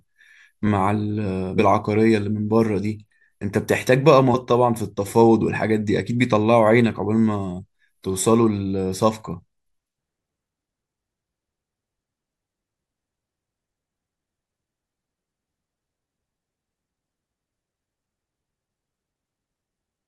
مع المكاتب العقارية اللي من بره دي انت بتحتاج بقى مهارات طبعا في التفاوض والحاجات دي اكيد بيطلعوا عينك عقبال ما توصلوا لصفقة